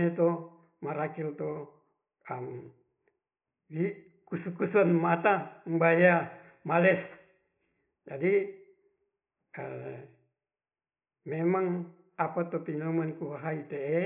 neto marakel to wi kuselusen mata mbaya males jadi memang apato pinoman kohaete'e